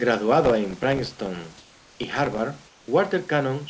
Graduado en Princeton y Harvard, Walter Cannon